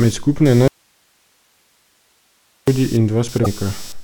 Med skupno enajstimi strojevodji in dva sprevodnika.